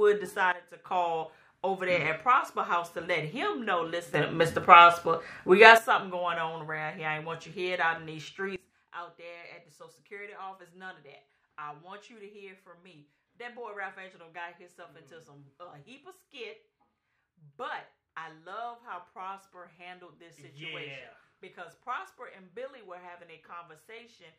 decided to call over there at Prosper House to let him know, listen, Mr. Prosper, we got something going on around here. I ain't want you head out in these streets, out there at the Social Security office, none of that. I want you to hear from me. That boy Ralph Angel got himself into mm-hmm. some a uh, heap of skit, but I love how Prosper handled this situation. Yeah because Prosper and Billy were having a conversation